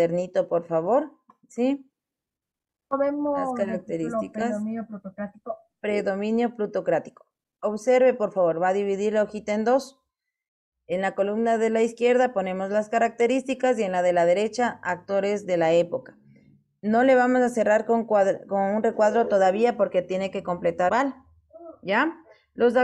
cuadernito, por favor. ¿Sí? Las características. Predominio plutocrático. Predominio plutocrático. Observe, por favor, va a dividir la hojita en dos. En la columna de la izquierda ponemos las características y en la de la derecha actores de la época. No le vamos a cerrar con, un recuadro todavía porque tiene que completarse grupal. ¿Ya? Los